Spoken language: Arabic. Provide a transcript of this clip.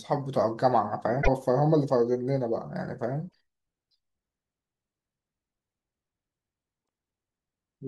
الأصحاب بتوع الجامعة فاهم هم اللي فاضلين لنا بقى يعني فاهم